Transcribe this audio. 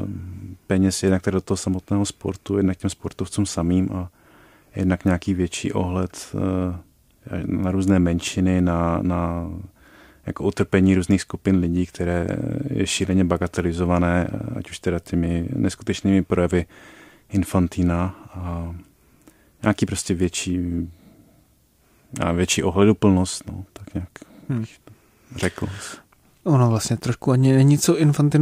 peněz jednak teda do toho samotného sportu, jednak těm sportovcům samým a jednak nějaký větší ohled uh, na různé menšiny, na, na jako utrpení různých skupin lidí, které je šíleně bagatelizované, ať už teda těmi neskutečnými projevy uh, Infantina a nějaký prostě větší a větší ohleduplnost, no, tak nějak hmm. řekl. Ono vlastně trošku ani není co Infantinovi